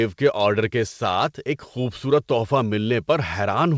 کے آرڈر کے ساتھ ایک خوبصورت تحفہ ملنے پر حیران